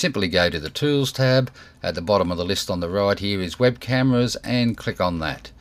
simply go to the Tools tab. At the bottom of the list on the right here is Web Cameras and click on that.